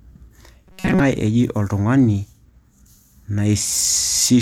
Kang'ae eji oltung'ani niasishore?